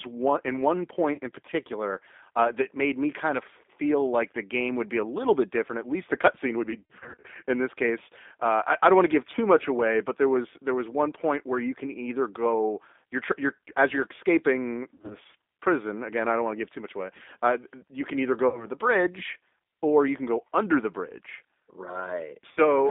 one in one point in particular uh, that made me kind of feel like the game would be a little bit different. At least the cutscene would be different in this case. Uh, I, I, don't want to give too much away, but there was there was one point where you can either go you're tr- you're as you're escaping this prison again. I don't want to give too much away. Uh, you can either go the bridge or you can go under the bridge. Right. So